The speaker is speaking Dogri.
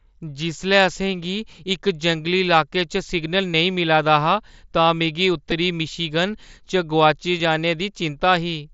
जिसलै असें गी इक जंगली इलाके च सिग्नल नेईं मिला दा हा तां मिगी उत्तरी मिशीगन च गोआची जाने दी चिंता ही।